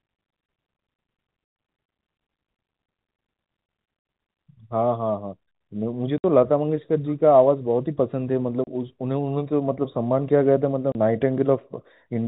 हाँ हाँ हाँ मु- मुझे तो लता मंगेशकर जी का आवाज बहुत ही पसंद है मतलब उस उन्हें उन्हें तो मतलब सम्मान किया गया था मतलब नाइटिंगेल ऑफ इंडिया